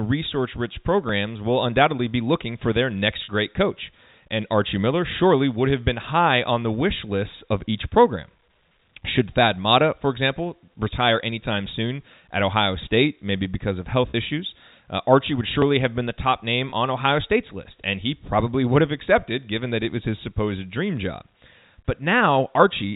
resource rich programs will undoubtedly be looking for their next great coach. And Archie Miller surely would have been high on the wish lists of each program. Should Thad Matta, for example, retire anytime soon at Ohio State, maybe because of health issues, uh, Archie would surely have been the top name on Ohio State's list, and he probably would have accepted given that it was his supposed dream job. But now Archie,